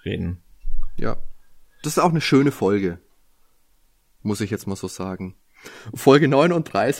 reden. Ja. Das ist auch eine schöne Folge. Muss ich jetzt mal so sagen. Folge 39,